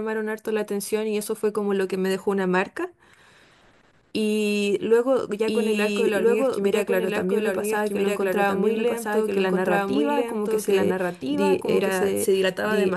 llamaron harto la atención y eso fue como lo que me dejó una marca. Y luego ya con el arco de la hormiga esquimera, claro, también me pasaba que lo encontraba muy lento, que la narrativa como que se, di- era, se dilataba